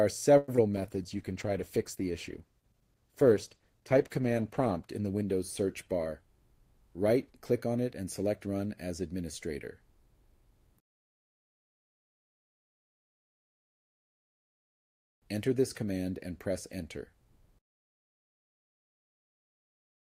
are several methods you can try to fix the issue. First, type command prompt in the Windows search bar. Right-click on it and select Run as Administrator. Enter this command and press Enter.